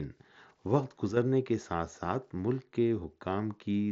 وقت گزرنے کے ساتھ ساتھ ملک کے حکام کی